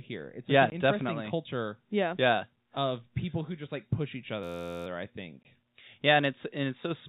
here. It's like yeah, an interesting definitely. culture. Yeah. Yeah. Of people who just like push each other, I think. Yeah, and it's and it's so